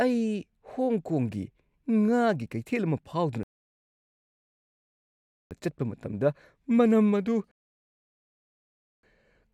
ꯑꯩ ꯍꯣꯡ ꯀꯣꯡꯒꯤ ꯉꯥꯒꯤ ꯀꯩꯊꯦꯜ ꯑꯃ ꯐꯥꯎꯗꯨꯅ ꯆꯠꯄ ꯃꯇꯝꯗ ꯃꯅꯝ ꯑꯗꯨ